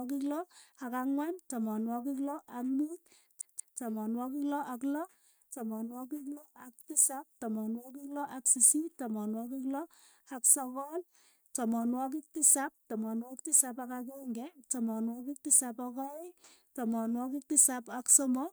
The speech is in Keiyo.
loo ak ang'wan, tamanwogik loo ak muut, tamanwogik loo ak loo, tamanwogik loo ak tisap, tamanwogik loo ak sisiit, tamanwogik loo ak sogol, tamanwogik tisap, tamanwogik tisap ak akeng'e, tamanwogik tisap ak aeng', tamanwogik tisap ak somok.